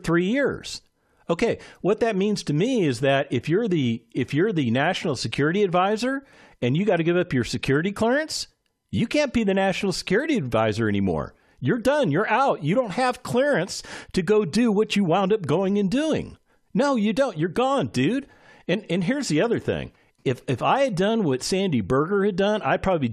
3 years. Okay, what that means to me is that if you're the if you're the national security advisor and you got to give up your security clearance, you can't be the national security advisor anymore. You're done. You're out. You don't have clearance to go do what you wound up going and doing. No, you don't. You're gone, dude. And and here's the other thing. If if I had done what Sandy Berger had done, I'd probably be